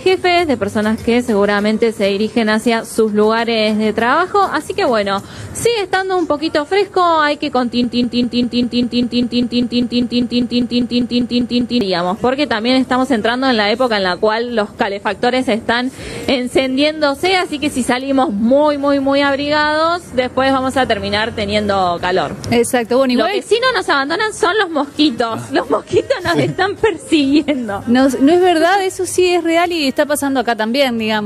Jefes, de personas que seguramente se dirigen hacia sus lugares de trabajo. Así que bueno, sigue estando un poquito fresco, hay que continuar estaríamos, porque también estamos entrando en la época en la cual los calefactores están encendiéndose, así que si salimos muy, muy, muy abrigados, después vamos a terminar teniendo calor. Exacto, bueno, Lo que sí no nos abandonan son los mosquitos, ah. los mosquitos nos están persiguiendo. No, es verdad, eso sí es real y está pasando acá también, digamos,